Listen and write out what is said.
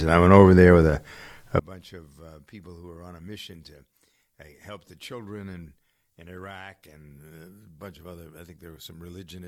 and I went over there with a, a bunch of uh, people who were on a mission to uh, help the children in in Iraq and uh, a bunch of other. I think there were some religionists